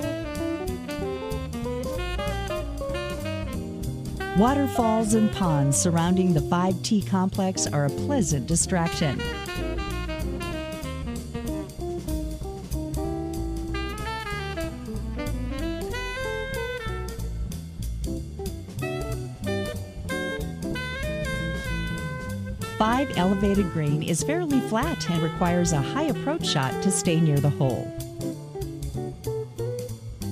Waterfalls and ponds surrounding the 5T complex are a pleasant distraction. Five elevated green is fairly flat and requires a high approach shot to stay near the hole.